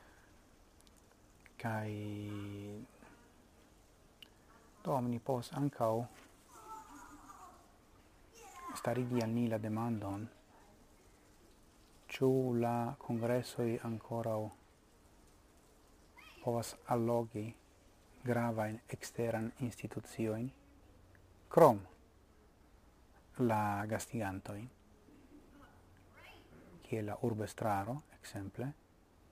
cai Domini pos ancau staridi al ni la demandon ciu la congresso ancora o povas alloghi grava in exteran instituzioni crom la gastigantoi che la urbe straro exemple